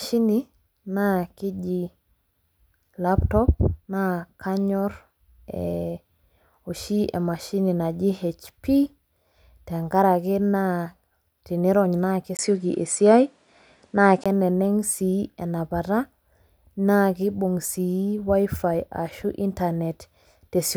mashini naa keji laptop, naa kanyor oshi ee emashini naji hpmtenkaraki naa tenirony naa kesioki esiiai, naa keneneng' sii enapata, naa kibung' sii wifi ashu internet tesiokinoto